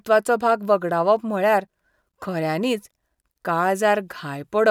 म्हत्वाचो भाग वगडावप म्हळ्यार खऱ्यांनीच काळजार घाय पडप.